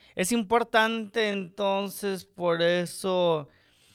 Es importante entonces por eso